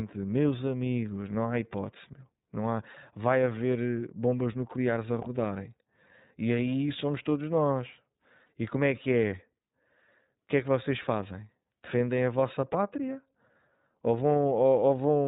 meus amigos, não há hipótese, meu. Não há, vai haver eh, bombas nucleares a rodarem. E aí somos todos nós. E como é que é? O que é que vocês fazem? Defendem a vossa pátria? Ou vão ou, ou